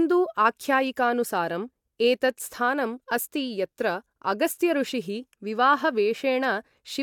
हिन्दू आख्यायिकानुसारं एतत् स्थानम् अस्ति यत्र अगस्त्यऋषिः विवाहवेषेण